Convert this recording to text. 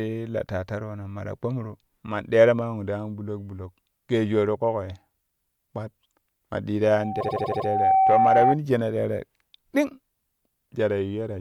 tii latatar wono ma ta kpomru man ɗeeroma won ti amɓuloɓlok gee joori ƙoƙo ye kpat ma ɗiin ta yaani tere to ma ta win jene tere ɗing jwal ta yiyyo ta